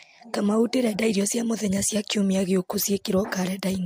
kamau ndĩrenda irio cia mũthenya cia kiumia gĩũku ciĩkĩrwo karenda-inĩ